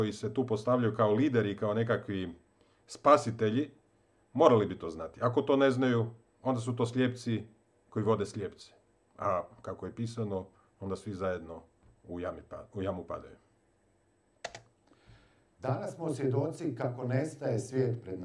koji se tu postavljaju kao lideri, kao nekakvi spasitelji, morali bi to znati. Ako to ne znaju, onda su to slijepci koji vode slijepce. A kako je pisano, onda svi zajedno u, pa, u jamu padaju. Danas smo svjedoci kako nestaje svijet pred